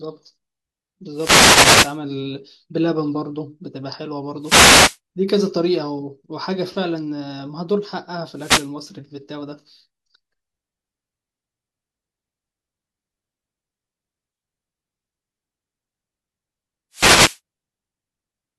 بالظبط بالظبط ممكن يتعمل بلبن برضه بتبقى حلوه برضه دي كذا طريقه و- وحاجه فعلا آه، مهدور حقها في الاكل المصري البتاو ده